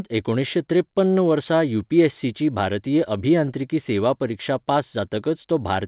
एकुणशे त्रेपन्न वर्सा युपीएससीची भारतीय अभियांत्रिकी सेवा परिक्षा पास जातकच तो